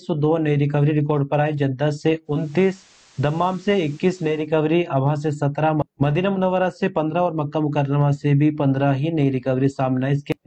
102 नई recovery record पर आई जद्दा से 29, दमाम से 21 नई रिकवरी अभा से 17, मदीना मुनवरा से 15 और मक्का मुकरमा से भी 15 ही नई रिकवरी सामने आई इसके,